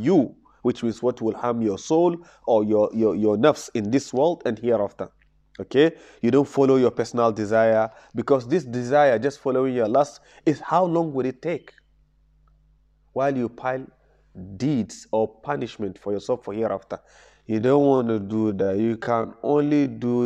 you, which means what will harm your soul or your, your, your nafs in this world and hereafter okay you don't follow your personal desire because this desire just following your lust is how long will it take while you pile deeds or punishment for yourself for hereafter you don't want to do that you can only do